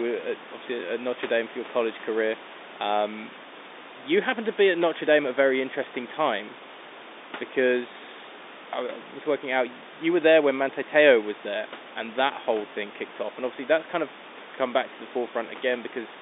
were at, obviously at Notre Dame for your college career. Um, you happened to be at Notre Dame at a very interesting time because I was working out you were there when Manteteo Teo was there, and that whole thing kicked off. And obviously, that's kind of come back to the forefront again because